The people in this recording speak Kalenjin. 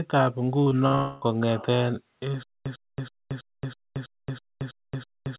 saitab nguno kongete ist